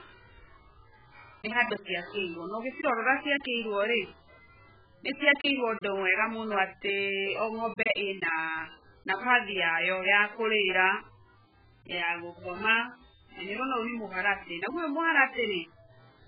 nĩ handũ ciakĩirwo, nogĩcirora ũrĩa ciakĩirwo rĩ, nĩciakĩirwo ũndũ mwega mũno atĩ, o ng'ombe ĩna nabathi yayo ya kũrĩra, ya gũkoma, nanĩũrona ũyũ nĩ mũharatĩ, naguo ũyũ mũharatĩ rĩ,